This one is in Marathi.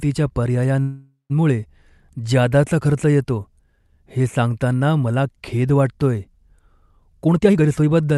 पर्यायांमुळे ज्यादाचा खर्च येतो हे सांगतांना मला खेद वाटतोय. कोणत्याही गैरसोयीबद्दल